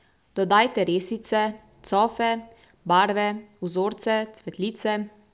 Dodajte resice, cofe, barve, vzorce, cvetlice ...